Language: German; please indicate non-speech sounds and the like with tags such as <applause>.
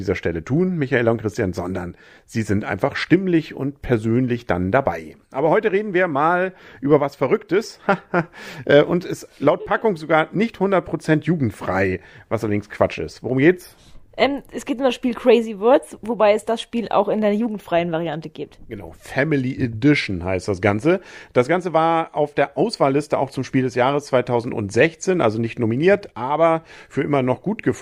dieser Stelle tun, Michael und Christian, sondern sie sind einfach stimmlich und persönlich dann dabei. Aber heute reden wir mal über was Verrücktes <laughs> äh, und ist laut Packung sogar nicht 100% jugendfrei, was allerdings Quatsch ist. Worum geht's? Ähm, es geht um das Spiel Crazy Words, wobei es das Spiel auch in der jugendfreien Variante gibt. Genau, Family Edition heißt das Ganze. Das Ganze war auf der Auswahlliste auch zum Spiel des Jahres 2016, also nicht nominiert, aber für immer noch gut